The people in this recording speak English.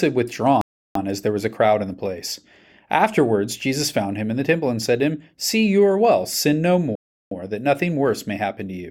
had withdrawn as there was a crowd in the place. Afterwards, Jesus found him in the temple and said to him, See, you are well, sin no more, that nothing worse may happen to you.